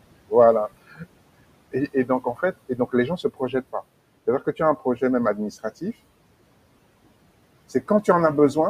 Voilà. Et, et donc, en fait, et donc les gens se projettent pas. C'est-à-dire que tu as un projet même administratif, c'est quand tu en as besoin